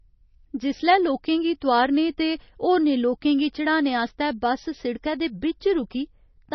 जिसलै लोकें गी तोआरने ते होरनें लोकें गी चढ़ाने आस्तै बस सिड़कै दे बिच्च रुकी